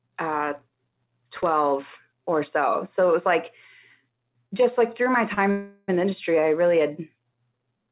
uh, or so. So it was like just like through my time in the industry, I really had